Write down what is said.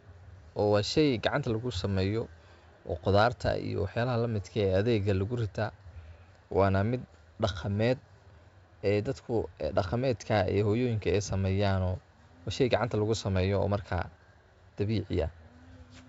waa shey gacanta lugu sameeyo oo qudarta iyo waxyalaha lamidka ah ee adeegga lugu rita wana mid dhaqamed dadku dhaqamedka iyo hooyoyinka ee sameeyan oo. Way shey gacanta lugu sameeyan oo dabiici ah